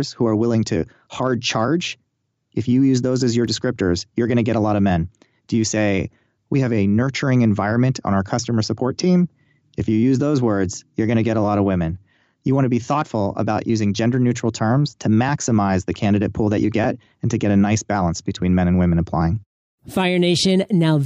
who are willing to hard charge? If you use those as your descriptors, you're going to get a lot of men. Do you say, we have a nurturing environment on our customer support team. If you use those words, you're going to get a lot of women. You want to be thoughtful about using gender neutral terms to maximize the candidate pool that you get and to get a nice balance between men and women applying. Fire Nation, now